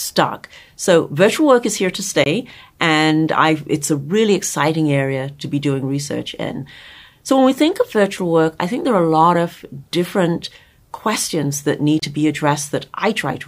stuck. So virtual work is here to stay, and I've, it's a really exciting area to be doing research in. So when we think of virtual work, I think there are a lot of different questions that need to be addressed that I try to